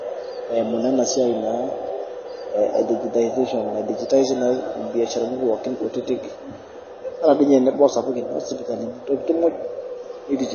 eimu naa ena siai naa e digitization naedijitaizi naake irbiasharani pookin kutitik ata diinye enebo osapukin intokiting muj ni